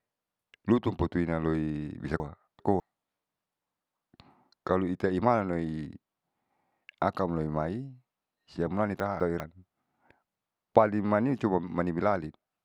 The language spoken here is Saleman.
lotun potuinaloi bisa koa kalo ita imalaloi akan mulai mai siamani tau hiraan padi manimi coba manibilali